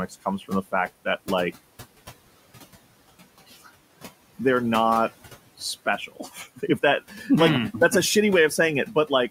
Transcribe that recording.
comes from the fact that like they're not special. if that like hmm. that's a shitty way of saying it, but like